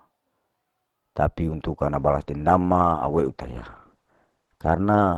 tapi untuk ana balas dendam ma au eu tayya, karna